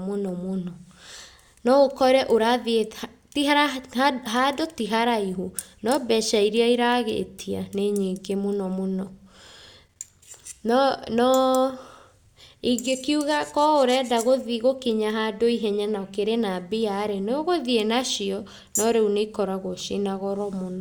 mũno mũno. No ũkore ũrathiĩ handũ ti haraihu no mbeca iria iragĩtia nĩ nyingĩ mũno mũno. No ingĩkiuga korwo ũrenda gũthi gũkinya handũ ihenya na ũkĩrĩ na mbia rĩ, nĩ ũgũthi nacio no rĩu nĩ ikoragwo ciĩ na goro mũno